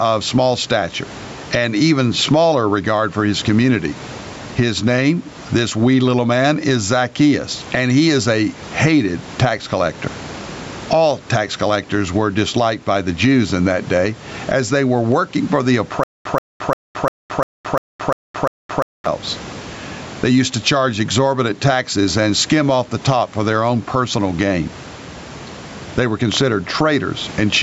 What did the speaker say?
of small stature and even smaller regard for his community. His name, this wee little man, is Zacchaeus, and he is a hated tax collector. All tax collectors were disliked by the Jews in that day, as they were working for the oppressive themselves. They used to charge exorbitant taxes and skim off the top for their own personal gain. They were considered traitors and